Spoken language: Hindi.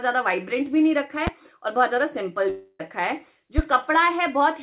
ज्यादा वाइब्रेंट भी नहीं रखा है और बहुत ज्यादा सिंपल रखा है जो कपड़ा है बहुत